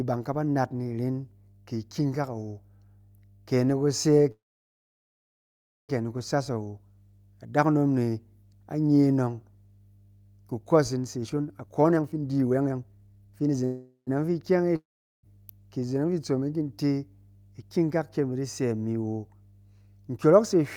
ba in ka ba nat ni iren, kɛ ikikak awo, kɛ ni kusɛ kɛ in kusas awo, adakunom ne a nye anɔng, kukos in se ashon. Akone yɔng fin in di wɛng e yɔng, fin ni zen e yɔng fi ikyɛng e kɛ izen yɔng fi itsom e kin te, ikikak kyem i di sɛ imi awo. Nkyɔrɔk se